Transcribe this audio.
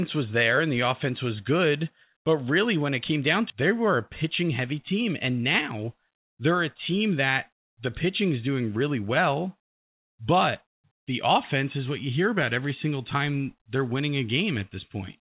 was there and the offense was good. But really, when it came down they were a pitching heavy team. And now they're a team that the pitching is doing really well, but the offense is what you hear about every single time they're winning a game at this point.